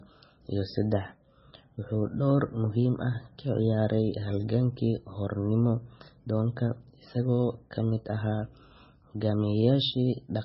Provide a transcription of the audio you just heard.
wuxuu door muhiim ah kaciyaare halganki xornimada,